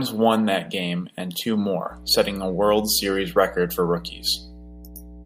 won that game and two more, setting a World Series record for rookies.